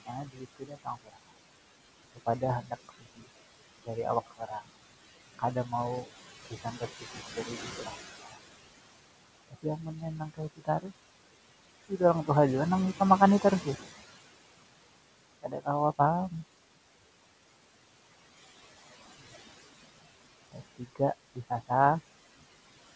kena duit tu datang sorangan bepadah handak sugih dari awak sorang kada mau disambat sugih dari duit orang tuha, tapi amunnya nang kayatu tarus duit orang tuha jua nang ikam makani tarus tuh, kada kawa pang, s tiga disasah